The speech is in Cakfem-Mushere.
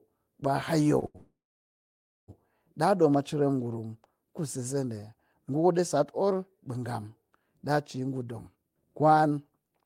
ɓaa hayow, ɗaa ɗom a cereem ngurum ku sese ɗe ni, ngu ɗi sat orr ɓe ngam, ɗa ci ngu ɗong. Kwan